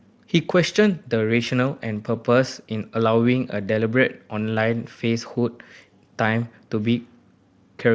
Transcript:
he questioned the rationale and purpose in allowing a deliberate online falsehood time to be